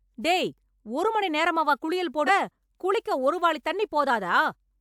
டேய், ஒரு மணி நேரமாவா குளியல் போடுவே... குளிக்க ஒரு வாளித் தண்ணி போதாதா..